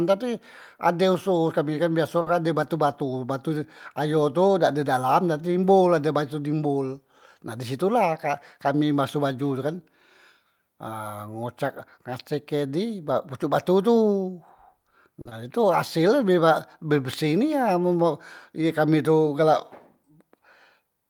tapi ade osor kami kan biaso kan di batu- batu, batu ayo tu dak do dalam jadi timbol ade batu timbol nah di situ la kami baso baju tu kan, ha ngocek ngasek kedi bak pocok batu tu, nah tu asel e be bersih nia men ye kami tu galak